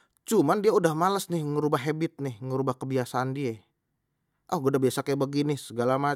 cuman die udah males nih ngerubah habit nih ngerubah kebiasaan die, ah gua dah biasa kayak begini segala